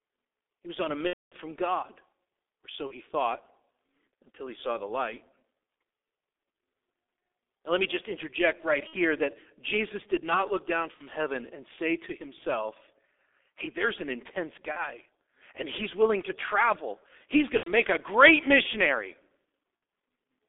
He was on a mission from God, or so he thought, until he saw the light. Now, let me just interject right here that Jesus did not look down from heaven and say to himself, Hey, there's an intense guy, and he's willing to travel. He's going make a great missionary.